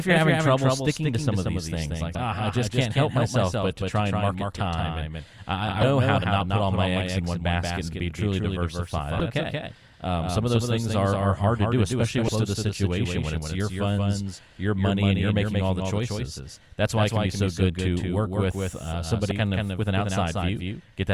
And if you're having trouble sticking to some of these things, like, ah, I just can't help myself but to try and market time, and I, I know how to not put all my eggs in one basket and to be truly diversified, that's okay. Um, some of those things are, are hard to do, especially when to the situation, when it's your funds, your money, and you're making all the choices. That's why it can be so good to work with uh, somebody kind of with an outside view get